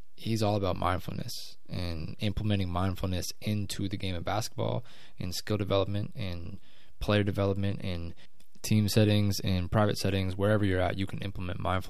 he's all about mindfulness and implementing mindfulness into the game of basketball and skill development and player development and team settings, in private settings, wherever you're at, you can implement